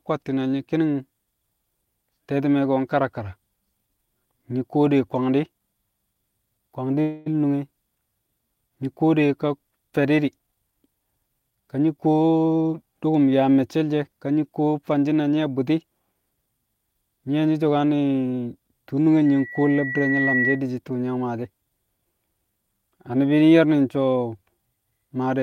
kwatti̱ne̱l nye̱ ki̱ni̱ng, te̱ti̱me̱ ko̱ nkara kara, nyi̱ kuwo de kwangdi̱, kwangdi̱l nunge, nyi̱ kuwo de ka- fe̱di̱ di̱, ka nyi̱ kuwo du̱ku̱m yaa me̱cce̱l nye̱ ka nyi̱ kuwo fanshi̱ na nye̱ bu̱ti̱, nyi̱ ye̱ nyi̱ so̱kane̱, tu̱u̱ nugel nye̱ nkuwo lo̱b di̱r re̱ nye̱ lamshi̱ di̱shi̱ tu̱u̱ nyi̱ yang maashi̱ e̱. Na ni̱bi̱ nye̱r ni̱n so̱ mmaa